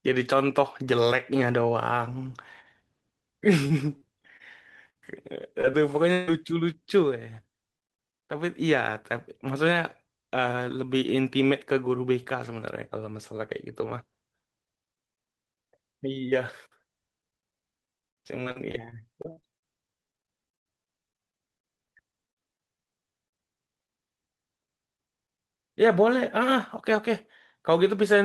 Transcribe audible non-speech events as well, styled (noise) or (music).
Jadi contoh jeleknya doang. (laughs) Aduh, pokoknya lucu-lucu ya. Tapi iya, tapi maksudnya eh, lebih intimate ke guru BK sebenarnya kalau masalah kayak gitu mah. Iya, cuman ya. Ya boleh. Ah, ah, oke oke. Kalau gitu pisahin